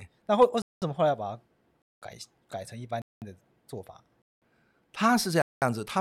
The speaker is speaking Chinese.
那后为什么后来要把它改改成一般的做法？它是这样子，它